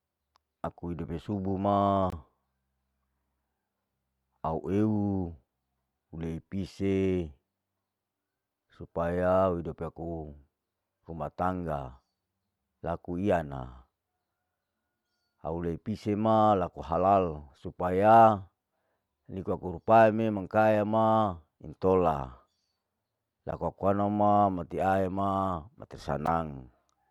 Aku hidope subu ma, au eu hulei pise, supaya hidop aku ruma tangga laku iyana, aku lei pise ma laku halal supaya liku aku rupai me mangkaya ma intola, laku aku anau ma mati ae ma mati sanang,